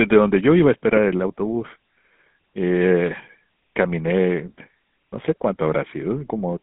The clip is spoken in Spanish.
desde donde yo iba a esperar el autobús, eh, caminé, no sé cuánto habrá sido, como